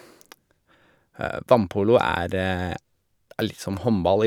Vannpolo, er det er litt som håndball